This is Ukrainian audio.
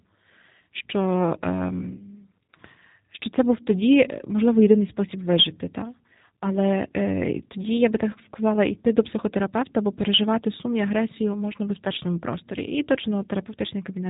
що ем, що це був тоді, е, можливо, єдиний спосіб вижити. Та? Але е, тоді я би так сказала, йти до психотерапевта, бо переживати сум і агресію можна в безпечному просторі. І точно терапевтичний кабінет